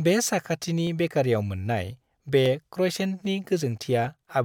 बे साखाथिनि बेकारीआव मोननाय बे क्रइसेन्टनि गोजोंथिया